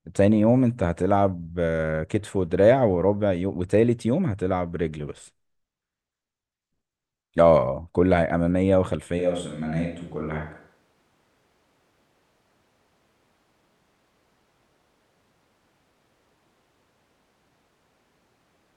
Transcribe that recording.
تاني يوم انت هتلعب آه، كتف ودراع وربع يوم وتالت يوم هتلعب رجل بس اه آه، كل حاجة امامية وخلفية وسمانات وكل حاجة